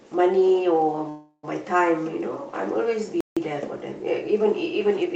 money or my time you know I'll always be there for them yeah even if even I